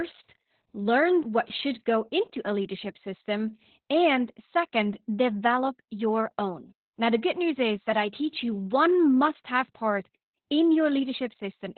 learn what should go into a leadership system, and second, develop your own. Now, the good news is that I teach you one must have part in your leadership system